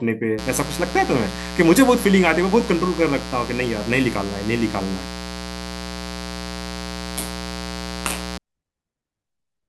अपने पे ऐसा कुछ लगता है तुम्हें कि मुझे बहुत फीलिंग आती है मैं बहुत कंट्रोल कर रखता हूँ कि नहीं यार नहीं निकालना है नहीं निकालना है